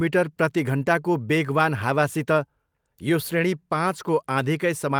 kilometre प्रतिघन्टाको वेगवान् हावासित यो श्रेणी पाँचको आँधीकै